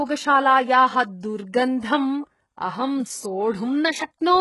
दुर्गन्धम् अहं सोढुं न शक्नोमि।